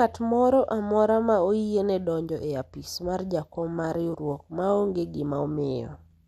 ng'at moro amora ma oyiene donjo e apis mar jakom mar riwruok maonge gima omiyo